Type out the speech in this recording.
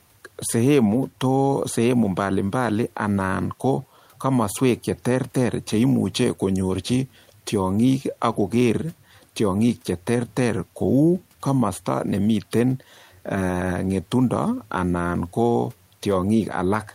sehemu mbalimbali ana komoswek che teretrer cheimuchei konyorchi tiong'ik ak koker tiong'ik che terter kou komosta nemitei ng'etundo anan ko tiong'ik alak.